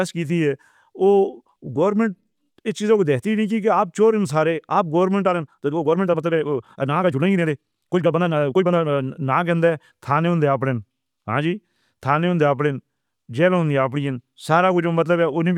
کس کی تھی یہ؟ وو گورنمنٹ اِس چیز کو دیکھتی نہیں کہ آپ چور ہیں سارے۔ آپ گورنمنٹ تو گورنمنٹ مطلب ہے وو۔ ناک جھُلاݨ دے۔ کُجھ بندہ کوئی باندا نہ کندا تھانے ہوندے آپݨ۔ ہاں جی، تھانے ہوندے آپݨ، جیل ہوندی آپݨ۔ سارا کُجھ مطلب ہے۔ اُنہیں